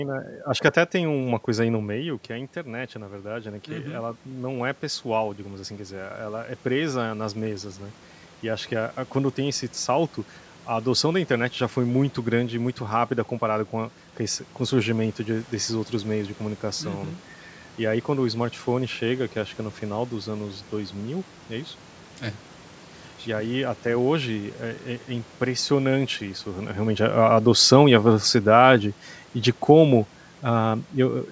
né? Acho que até tem uma coisa aí no meio, que é a internet, na verdade, né? Que uhum. ela não é pessoal, digamos assim, quer dizer, ela é presa nas mesas, né? E acho que a, a, quando tem esse salto, a adoção da internet já foi muito grande e muito rápida comparada com, com, o surgimento de, desses outros meios de comunicação. Né. Uhum. Né? E aí, quando o smartphone chega, que acho que é no final dos anos 2000, é isso? É. E aí, até hoje, é, é, é impressionante isso, né? realmente, a, a adoção e a velocidade e de como. Uh, eu,